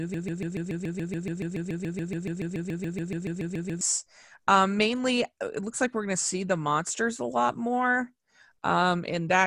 movie nervous. Um, mainly, uh, it looks like we're going to see the monsters a lot more, um, and that